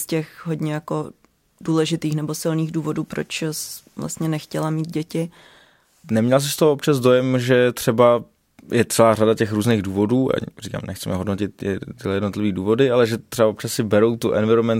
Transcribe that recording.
z těch hodně jako důležitých nebo silných důvodů, proč vlastně nechtěla mít děti. Neměla jsi z toho občas dojem, že třeba je celá řada těch různých důvodů, a říkám, nechceme hodnotit ty, tyhle jednotlivé důvody, ale že třeba občas si berou tu environmentální